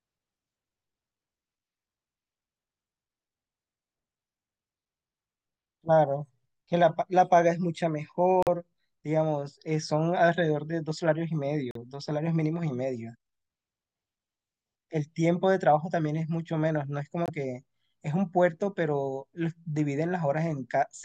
Claro, que la, pa- la paga es mucha mejor, digamos, eh, son alrededor de dos salarios y medio, dos salarios mínimos y medio. el tiempo de trabajo también es mucho menos, no es como que es un puerto, pero los dividen las horas en ca- se-